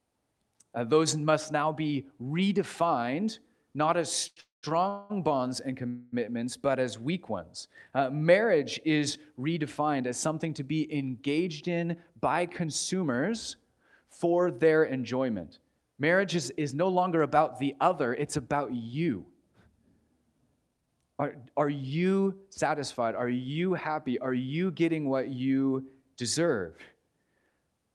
Uh, those must now be redefined, not as strong bonds and commitments, but as weak ones. Uh, marriage is redefined as something to be engaged in by consumers for their enjoyment. Marriage is, is no longer about the other, it's about you. Are, are you satisfied? Are you happy? Are you getting what you deserve?